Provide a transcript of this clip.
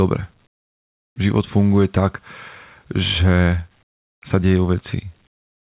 dobre. Život funguje tak, že sa dejú veci